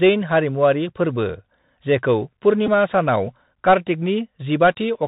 जैन हारिमुआरि फोरबो जेखौ पुर्निमा सानाव कार्तिकनि जिबाथि